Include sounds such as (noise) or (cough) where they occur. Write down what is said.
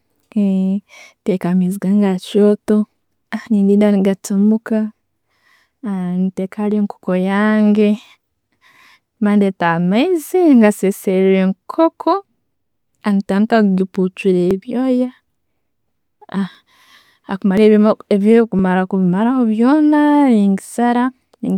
(hesitation) nteka amaizi gange hakyoto, (hesitation) nendinda negachamuka, (hesitation) nentakahali enkoko yange. Mara ndeta amaizi, nasenseraenkoko, ntandika gipuchura ebyoya, (hesitation) akumalira ebyoya (hesitation) kumara kubimaraho byona, ngisara,